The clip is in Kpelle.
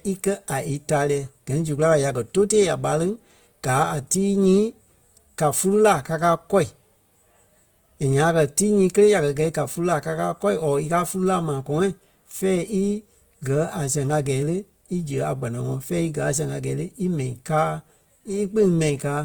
íkɛ a ítarei gɛ ni zu kula ɓa, ya kɛ̀ tóu tée a ɓáleŋ gaa a tíi nyii ka fúlu-laa kakaa kɔ̂i. And nyaŋ a kɛ̀ tíi nyii kélee ya kɛ̀ gɛi ka fúlu-laa kakaa kɔ̂i or í kàa fúlu-laa maa-kɔ̃ɔŋ fɛ̂ɛ í gɛ̀ a sɛŋ a gɛɛ lé, íziɣe a kpanaŋɔɔ fɛ̀ɛ íkɛ a sɛŋ a gɛɛ lé ímɛi káa. Íkpîŋ mɛi káa